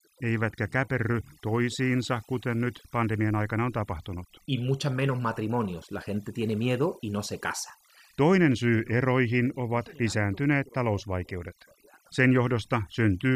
eivätkä käperry toisiinsa, kuten nyt pandemian aikana on tapahtunut. Y muchas menos matrimonios. La gente tiene miedo y no se casa. Toinen syy eroihin ovat lisääntyneet talousvaikeudet. Sen johdosta syntyy